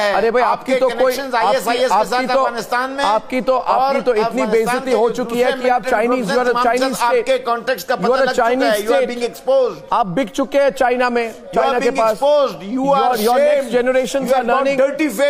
है. अरे भाई आपकी तो कोई आपकी तो अफगानिस्तान में आपकी तो आपकी तो इतनी बेइज्जती हो चुकी है कि आप चाइनीज यूर चाइनीज आपके कॉन्टेक्ट का पता लग चुका है. You are being exposed. आप बिक चुके हैं चाइना में. चाइना के पास. You are your next generations are learning. Dirty